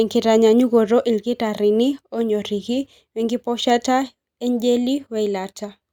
tenkitanyanyukoto, ilkitarini onyoriki enkiposhiposhata, ejeli, weilata.